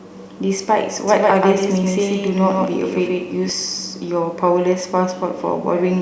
despite it's what others may say do not be afraid use your powerless passport for boring